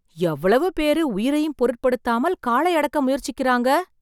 எவ்வளவு பேர் உயிரையும் பொருட்படுத்தாமல் காளை அடக்க முயற்சிக்கிறாங்க.